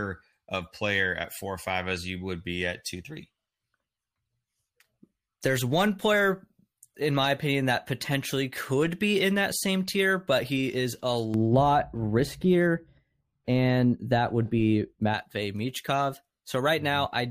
of player at four or five as you would be at two three? There's one player, in my opinion, that potentially could be in that same tier, but he is a lot riskier, and that would be Matvey Michkov. So right mm-hmm. now, I